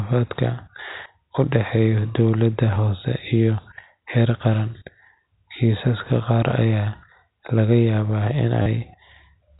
qilaafadka udhaxeeyo dowlada hoose iyo heer qaran, kisaska qaar aya lagayaba inay